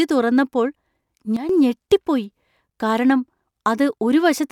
തുറന്നപ്പോൾ ഞാൻ ഞെട്ടിപ്പോയി ,കാരണം അത് ഒരു വശത്ത്